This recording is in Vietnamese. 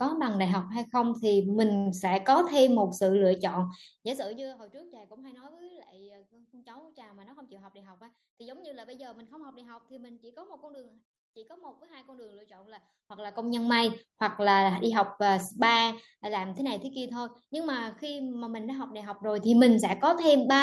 có bằng đại học hay không thì mình sẽ có thêm một sự lựa chọn giả sử như hồi trước Trà cũng hay nói với lại ờ, con con cháu của Trà mà nó không chịu học đại học á thì giống như là bây giờ mình không học đại học thì mình chỉ có một con đường chỉ có một với hai con đường lựa chọn là hoặc là công nhân may hoặc là đi học ờ, spa ờ, làm thế này thế kia thôi nhưng mà khi mà mình đã học đại học rồi thì mình sẽ có thêm ba